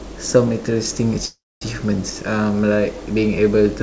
some interesting achievements um like being able